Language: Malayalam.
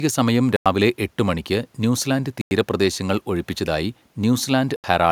സമയം രാവിലെ എട്ട് മണിക്ക് ന്യൂസിലാൻഡ് തീരപ്രദേശങ്ങൾ ഒഴിപ്പിച്ചതായി ന്യൂസിലാൻഡ് ഹെറാൾഡ്